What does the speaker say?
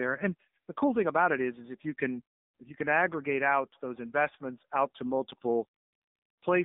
there. And the cool thing about it is, is if you can if you can aggregate out those investments out to multiple